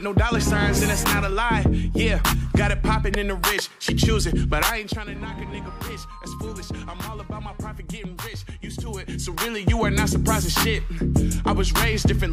no dollar signs, and that's not a lie. Yeah, got it poppin' in the rich. She choosing, but I ain't tryna knock a nigga bitch. That's foolish. I'm all about my profit getting rich. So really, you are not surprising shit. I was raised different,